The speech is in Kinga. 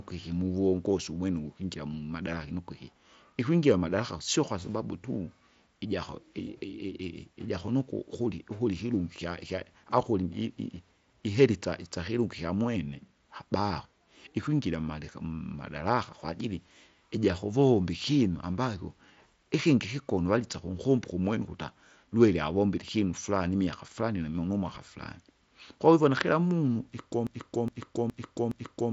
inokwa ikimuvungusu umwene ukukingia mmadaraka nukwiki, ikwingia mmadaraka sio kwasababu tu, ijako i- i- i- ijako nuku ukuli ukuli ikilungu kya ikya aukuli mji- i- i- ihera itss- itsakiluga ikyamwene habako, ikwingira mmareka mmadaraka kwajili ijiakuvumba ikinu ambakyo ikingi kikuno valitsa kunkumbuka umwene ukuta lueli avombile ikinu flani imiaka flani namiumu mwaka flani. Kwawivona kira munu ikumbanila, ing'ang'anila,